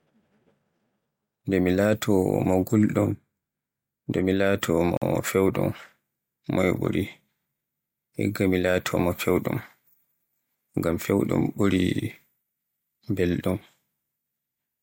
Nde mi laato mo golɗum e nde mi laato me fewɗum moye ɓuri. Igga mi laato mo fewɗum, ngam fewɗum ɓuri belɗum.